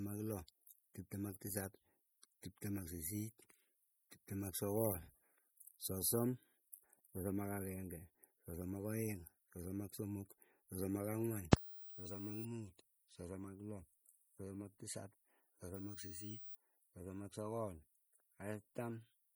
ak loo, tiptem ak tisap, tiptem ak sisit, tiptem ak sogol, sosom, sosom ak ageng'e. sosom ak aeng, sosom ak somok, sosom ak angwan, sosom ak muut, sosom ak loo, sosom ak tisap, sosom ak sisit, sosom ak sogol, artam,